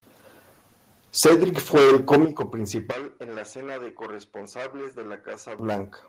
Cedric fue el cómico principal en la cena de corresponsales de la Casa Blanca.